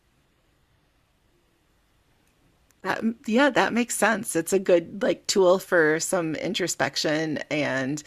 That, yeah, that makes sense. It's a good like tool for some introspection and